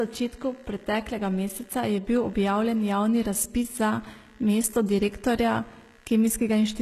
začetku preteklega meseca je bil objavljen javni razpis za mesto direktorja Kemijskega